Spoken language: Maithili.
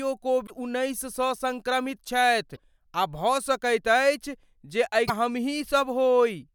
कोविड उन्नैससँ सङ्क्रमित छथि आ भऽ सकैत अछि जे हमही सब होइ।